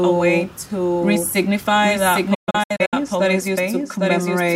a way to resignify that public space that is used to commemorate